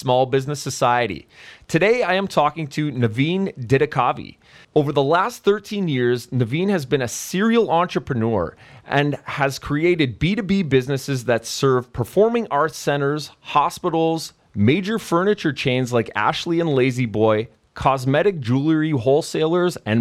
Small Business Society. Today I am talking to Naveen Dittakavi. Over the last 13 years, Naveen has been a serial entrepreneur and has created B2B businesses that serve performing arts centers, hospitals, major furniture chains like Ashley and La-Z-Boy, cosmetic jewelry wholesalers, and